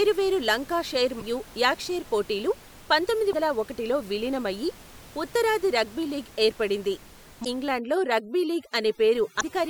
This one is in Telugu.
వేరు లంకాషైర్ మరియు యార్క్షైర్ పోటీలు పంతొమ్మిది వందల ఒకటిలో విలీనం అయి, ఉత్తరాది రగ్బీ లీగ్ ఏర్పడింది, ఇంగ్లాండ్లో రగ్బీ లీగ్ అనే పేరు